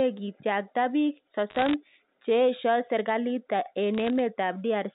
kityakta biik sosom che esion sirkalit en emet ab DRC